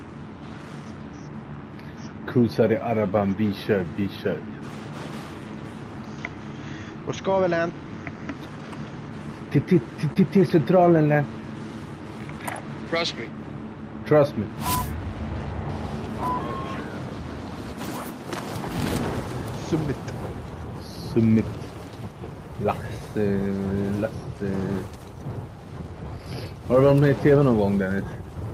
Kruzare arabam bir What's going on? T-T-T-T-T centralen Len. Uh, trust me. Trust me. Summit. Summit. Lax... Lass. Eh, eh. Har du varit med i tv någon gång Dennis?